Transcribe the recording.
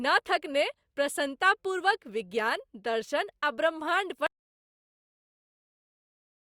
बिना थकने प्रसन्नतापूर्वक विज्ञान, दर्शन आ ब्रह्माण्ड पर